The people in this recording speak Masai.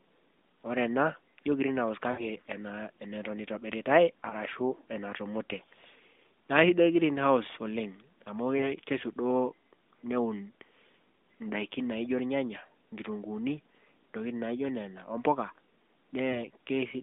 eneton itobiritae ashu ena tumute naa kisidai green house oleng amu keunieki ilnyanya , inkitunguuni, intokitin naijo nena ombuka, naa kisai